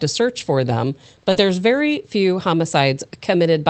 to search for them. But there's very few homicides committed